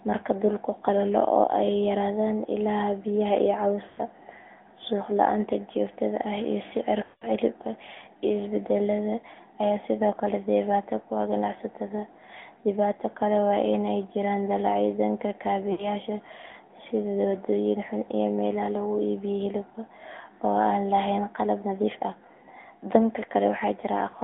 marka dhulku qalalo oo ay yaraadaan ilaha biyaha iyo cawska. Suuq la’aanta joogtada ah iyo sicirka hilibka oo isbedbeddela ayaa sidoo kale dhibaato ku ah ganacsatada. Dhibaato kale waa in ay jiraan dillaacyo dhanka kaabeyaasha sida waddooyin xun iyo meelaha lagu iibiyo hilibka oo aan lahayn qalab nadiif ah. Dhanka kale waxaa jira aqoon